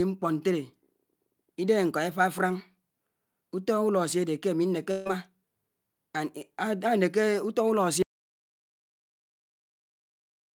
mkpò ntèdè, ĩdèhè nkó ẽfrá fráñ, utó ùlosi ádè kè ámi nnèkè maa and ánèkè, ùtó ùlosi